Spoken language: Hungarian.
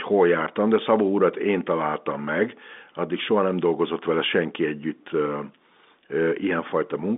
hol jártam, de Szabó urat én találtam meg, addig soha nem dolgozott vele senki együtt ö, ö, ilyenfajta